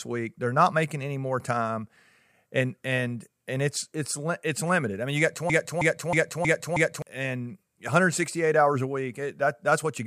week. They're not making any more time. And, and, and it's it's it's limited. I mean, you got and 168 hours a week. It, that that's what you